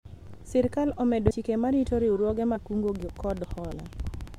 sirikal omedo chike marito riwruoge mag kungo kod hola